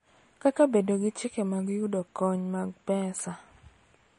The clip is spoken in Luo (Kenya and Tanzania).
Kaka bedo gi chike mag yudo kony mag pesa,